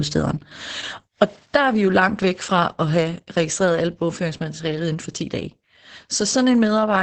Og der er vi jo langt væk fra at have registreret alt bogføringsmaterialet inden for 10 dage. Så sådan en medarbejder